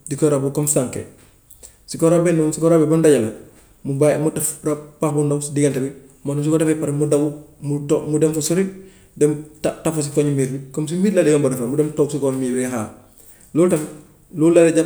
di koy ràbb comme sànke su ko ràbbee noonu su ko ràbbee ba mu dajaloo mu bàyyi mu def ràbb pax bu ndaw si diggante bi noonu su ko defee ba pare mu daw mu toog mu dem fu sori dem ta- tafu si koñu miir comme si miir la dee ko defar mu dem toog si koñu miir de xaar loolu tamit noonu la la jàp-